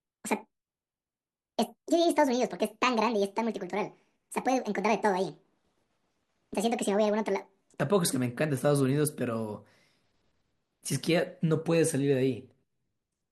O sea, es, yo diría Estados Unidos porque es tan grande y es tan multicultural. O sea, puedes encontrar de todo ahí. O sea, siento que si me voy a algún otro lado, tampoco es que me encante Estados Unidos, pero si es que ya no puedes salir de ahí.